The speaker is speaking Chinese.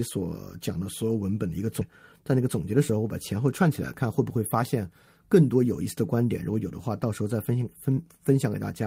所讲的所有文本的一个总在那个总结的时候我把前后串起来看会不会发现更多有意思的观点，如果有的话，到时候再分享分分享给大家。